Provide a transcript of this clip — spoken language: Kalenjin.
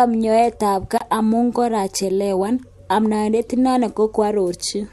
nyoetap kaa amun karachelewa,"amdaitet inano kokoarochi